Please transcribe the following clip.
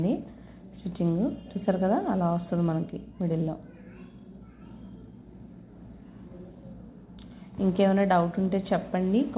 stitching చూసారు కదా అలా వస్తుంది మనకి మిడిల్లో ఇంకేమైనా డౌట్ ఉంటే చెప్పండి